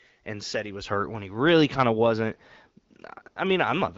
and said he was hurt when he really kind of wasn't. I mean, I'm not